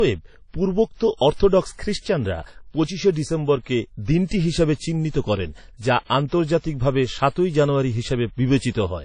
অতএব, পূর্বোক্ত অর্থোডক্স খ্রিস্টানরা পঁচিশে ডিসেম্বরকে দিনটি হিসেবে চিহ্নিত করেন, যা আন্তর্জাতিক ভাবে সাতই জানুয়ারি হিসেবে বিবেচিত হয়।